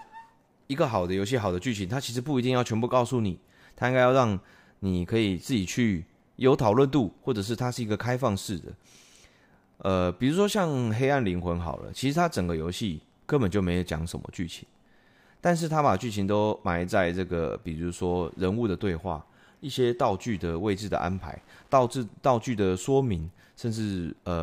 一个好的游戏，好的剧情，它其实不一定要全部告诉你，它应该要让你可以自己去有讨论度，或者是它是一个开放式的。呃，比如说像《黑暗灵魂》好了，其实它整个游戏根本就没有讲什么剧情。但是他把剧情都埋在这个，比如说人物的对话、一些道具的位置的安排、道具、道具的说明，甚至呃